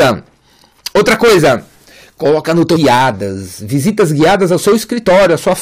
Outra coisa, coloca no teu guiadas, visitas guiadas ao seu escritório, à sua